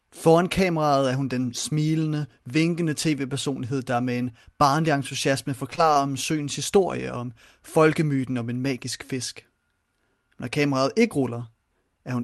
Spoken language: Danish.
Foran kameraet er hun den smilende, vinkende tv-personlighed, der med en barnlig entusiasme forklarer om søens historie om folkemyten om en magisk fisk. Når kameraet ikke ruller, er hun